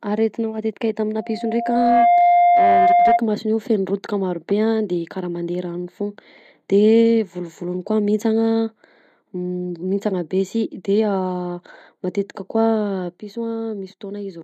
Aretina matetika ita amina piso nndreka a! aa drekidreky mason'io feno rotoka maro be a de karaha mandeha rano foagna de volovolony koa mihintsana mihintsana be si de matetika koa piso a misy fotoana izy